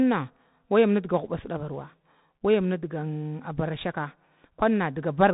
kwana wayam diga daguba sidavarawa wayam diga barashaka